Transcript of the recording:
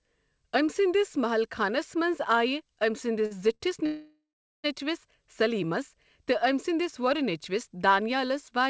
أمۍ سٕنٛدِس محل خانس منز آیہ أمۍ سٕندِس زِٹِھس نیٚچِوِس ، سٔلیٖمس تہٕ أمۍ سٕنٛدِس وۄرٕ نیٚچِوس ، دانِیالس